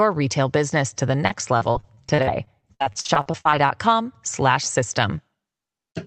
your retail business to the next level today. That's shopify.com/system.